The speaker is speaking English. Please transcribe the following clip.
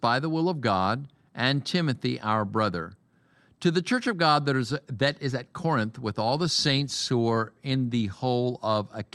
by the will of God, and Timothy, our brother. To the church of God that is, that is at Corinth, with all the saints who are in the whole of